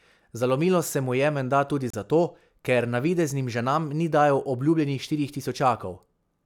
Zalomilo se mu je menda tudi zato, ker navideznim ženam ni dajal obljubljenih štirih tisočakov.